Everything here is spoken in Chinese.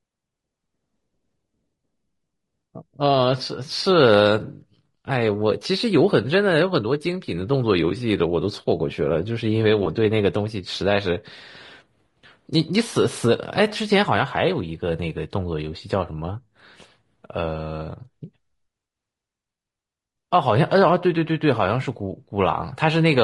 呃，是是，哎，我其实有很真的有很多精品的动作游戏的，我都错过去了，就是因为我对那个东西实在是，你你死死，哎，之前好像还有一个那个动作游戏叫什么？呃，哦，好像，呃，哦，对对对对，好像是孤孤狼，它是那